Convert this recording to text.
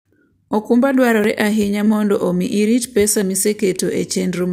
okumba dwarore ahinya mondo omi irit pesa miseketo e chenro